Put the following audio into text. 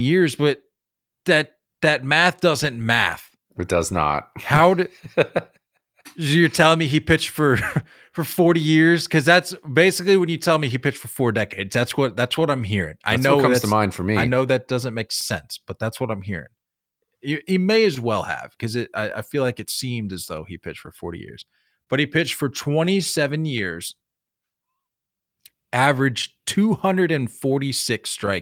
years, but that that math doesn't math. It does not. How do you're telling me he pitched for for 40 years? Because that's basically when you tell me he pitched for four decades. That's what that's what I'm hearing. That's I know what comes to mind for me. I know that doesn't make sense, but that's what I'm hearing. He, he may as well have because I, I feel like it seemed as though he pitched for 40 years but he pitched for 27 years, averaged 246